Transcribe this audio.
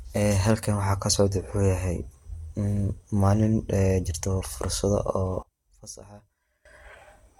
Ee xalkan waxa kasocda wuxu yaxaya, in malin aya jirto oo fasaxa ah,